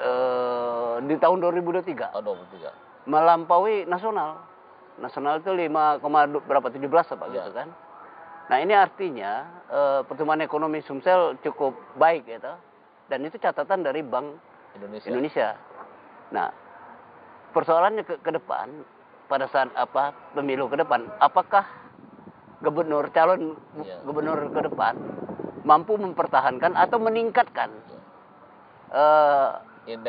uh, di tahun 2023 oh 2023 melampaui nasional nasional itu 5, berapa 17 apa ya. gitu iya. kan nah ini artinya uh, pertumbuhan ekonomi Sumsel cukup baik gitu dan itu catatan dari Bank Indonesia, Indonesia. nah persoalannya ke, ke depan pada saat apa pemilu ke depan apakah gubernur calon yeah. gubernur ke depan mampu mempertahankan atau meningkatkan yeah. Iya. uh, indeks